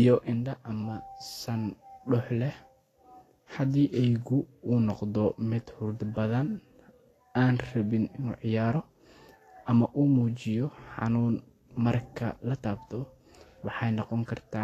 iyo indho ama san dux leh. Haddii eeygu uu noqdo mid hurda badan, aan rabin inuu ciyaaro, ama uu muujiyo xanuun marka la taabto, waxay noqon kartaa